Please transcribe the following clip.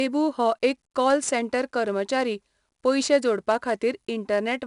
देबू हो एक call centre कर्मचारी पयशे जोडपाखातीर इंटरनॅट